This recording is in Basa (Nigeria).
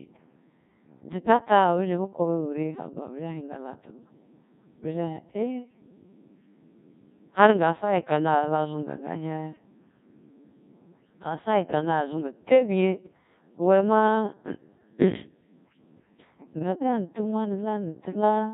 jɛta ta abi zha abu kuba iwɛrɛ haba, bɛ zhɛ hing lɛtu bɛ hiɛn aɛ har hga saikan la azunga nsa saukani azunga tɛbiyɛ n zhanɛ ga da tumuanɛ la hu la,